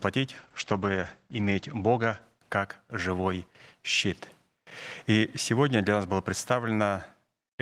заплатить, чтобы иметь Бога как живой щит. И сегодня для нас было представлено